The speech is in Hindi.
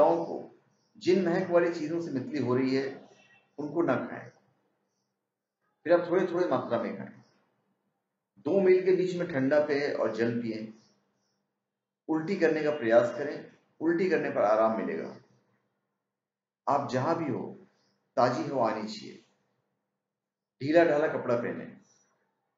को जिन महक वाली चीजों से मितली हो रही है उनको ना खाएं फिर आप थोड़े थोड़े मात्रा में खाएं दो मील के बीच में ठंडा पेय और जल पिए उल्टी करने का प्रयास करें उल्टी करने पर आराम मिलेगा आप जहां भी हो ताजी हवा आनी चाहिए ढीला ढाला कपड़ा पहने